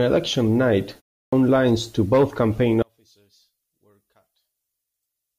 election night phone lines to both campaign offices were cut.